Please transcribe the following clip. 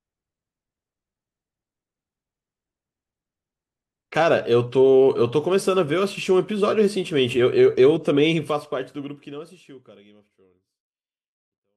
Cara, eu tô, eu tô começando a ver, eu assisti um episódio recentemente. Eu, eu, eu também faço parte do grupo que não assistiu, cara, Game of Thrones. Então